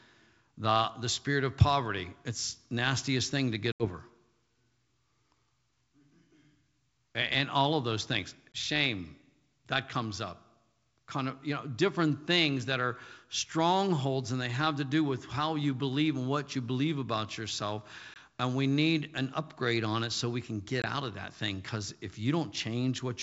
The the spirit of poverty, it's nastiest thing to get over. And all of those things. Shame, that comes up. Kind of, you know, different things that are strongholds and they have to do with how you believe and what you believe about yourself. And we need an upgrade on it so we can get out of that thing. Because if you don't change what